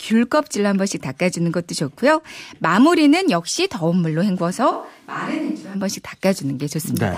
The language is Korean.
귤 껍질로 한 번씩 닦아주는 것도 좋고요. 마무리는 역시 더운 물로 헹궈서 마른 행주로 한 번씩 닦아주는 게 좋습니다. 네,